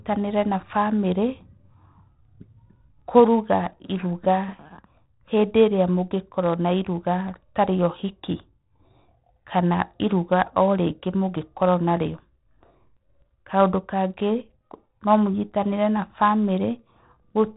mũnyitanĩre na bamĩrĩ, kũruga iruga hĩndĩ ĩrĩa mũngĩkorwo na iruga tarĩohiki, kana iruga o orĩngĩ mũngĩkorwo narĩo. Kaũndũ kangĩ nomũnyitanĩre na bamirĩ